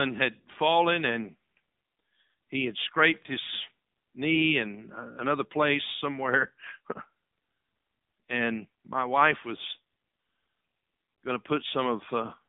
had fallen and he had scraped his knee in uh, another place somewhere. and my wife was going to put some of uh,